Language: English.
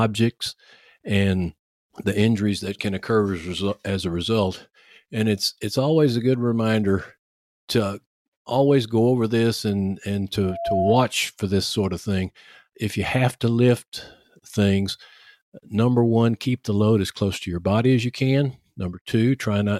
objects and the injuries that can occur as, resu- as a result. And it's it's always a good reminder to always go over this and and to to watch for this sort of thing. If you have to lift things, number one, keep the load as close to your body as you can. Number two, try not